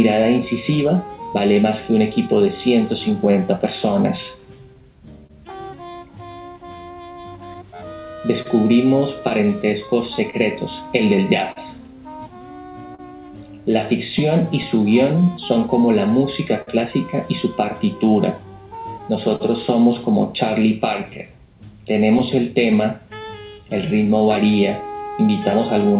mirada incisiva vale más que un equipo de 150 personas. Descubrimos parentescos secretos, el del jazz. La ficción y su guión son como la música clásica y su partitura. Nosotros somos como Charlie Parker. Tenemos el tema, el ritmo varía, invitamos a algunos